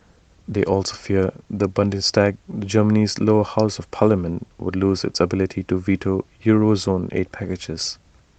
they also fear the Bundestag Germany's lower house of parliament would lose its ability to veto euro zone aid packages